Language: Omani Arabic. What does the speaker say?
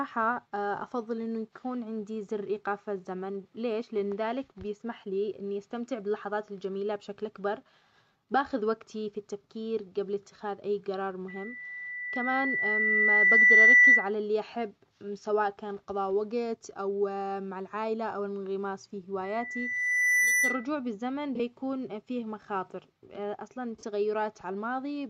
أفضل يكون عندي زر لإيقاف الزمن. لأنني أقدر أستغل اللحظات المهمة أو أركز على أمور مهمة بدون ضغوط الوقت. ممكن أخلص شغلي أو أتمتع بلحظات مع الناس اللي أحبهم بسلام، وأيضًا يمكنني استغلال الوقت للتعلم